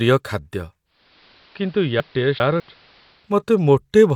ପ୍ରିୟ ଖାଦ୍ୟ, କିନ୍ତୁ ୟା'ର ଟେଷ୍ଟ ମତେ ମୋଟେ